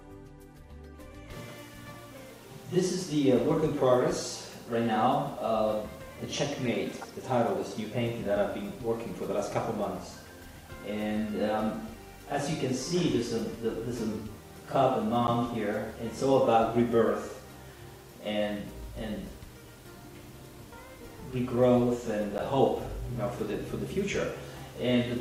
This is the uh, work in progress right now. Uh, the Checkmate, the title of this new painting that I've been working for the last couple months. And um, as you can see, there's a, there's a cub and mom here. It's all about rebirth and, and regrowth and the hope you know, for, the, for the future. And